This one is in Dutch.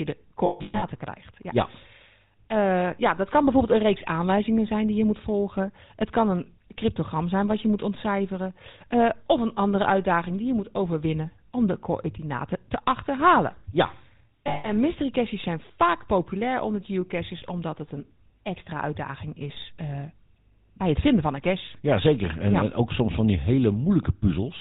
je de coördinaten krijgt. ja. Eh, ja, dat kan bijvoorbeeld een reeks aanwijzingen zijn die je moet volgen. Het kan een cryptogram zijn wat je moet ontcijferen. Eh, of een andere uitdaging die je moet overwinnen om de coördinaten te achterhalen. Ja. En mystery caches zijn vaak populair onder geocaches omdat het een extra uitdaging is eh, bij het vinden van een cache. Ja, zeker. En, en ook soms van die hele moeilijke puzzels.